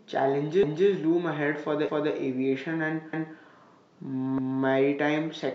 challenges loom ahead for the aviation and maritime